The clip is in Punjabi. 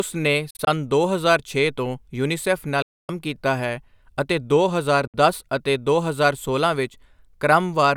ਉਸਨੇ ਸੰਨ ਦੋ ਹਜ਼ਾਰ ਛੇ ਤੋਂ ਯੂਨੀਸੈੱਫ ਨਾਲ ਕੰਮ ਕੀਤਾ ਹੈ ਅਤੇ ਦੋ ਹਜ਼ਾਰ ਦਸ ਅਤੇ ਦੋ ਹਜ਼ਾਰ ਸੋਲਾਂ ਵਿੱਚ ਕ੍ਰਮਵਾਰ